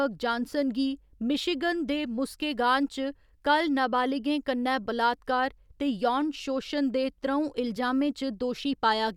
Johnson गी Michigan दे Muskegon च कल नाबालिगें कन्नै बलात्कार ते यौन शोशन दे त्र'ऊं इलजामें च दोशी पाया